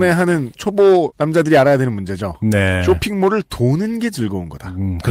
연애하는 음. 초보 남자들이 알아야 되는 문제죠. 네. 쇼핑몰을 도는 게 즐거운 거다. 음,